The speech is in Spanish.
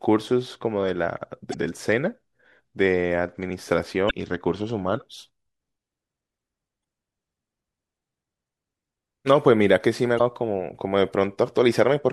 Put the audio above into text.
cursos como de la, de- del SENA, de administración y recursos humanos. No, pues mira que sí me ha gustado como, como de pronto actualizarme, porque